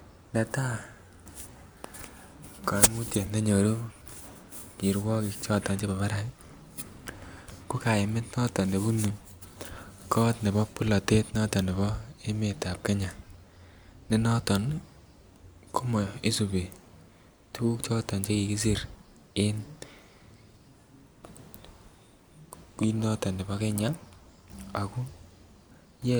Netaa koimutiet nenyoru kirwogik choton chebo barak ko kaimet noton nebunu kot nebo polotet noton nebo emetab Kenya ne noton komo isubii tuguk choton che kikisir kit noton nebo Kenya, yoe